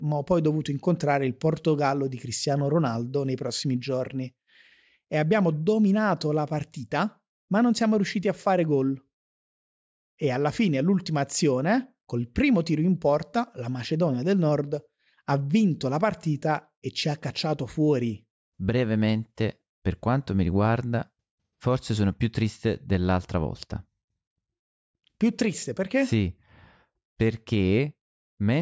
poi dovuto incontrare il Portogallo di Cristiano Ronaldo nei prossimi giorni e abbiamo dominato la partita, ma non siamo riusciti a fare gol. E alla fine, all'ultima azione, col primo tiro in porta, la Macedonia del Nord ha vinto la partita e ci ha cacciato fuori. Brevemente, per quanto mi riguarda, forse sono più triste dell'altra volta. Più triste perché? Sì, perché